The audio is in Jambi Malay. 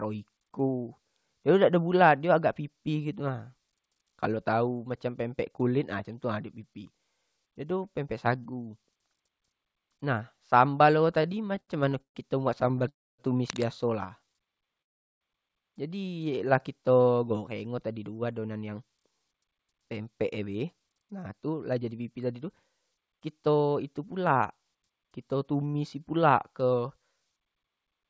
royko, dio dak do bulat dio agak pipih gitu nah, kalo tau macam pempek kulit macam itu nah dio tu pempek sagu, nah sambal nyo tadi macam mano kito buat sambal tumis biaso lah, jadi lah kito goreng tadi tu adonan yang pempek nyo be nah tu lah jadi pipih tadi tu kito itu pulak, kito tumis pulak ke